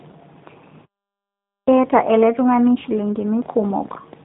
Keeta ele tung'ani shilingini kumo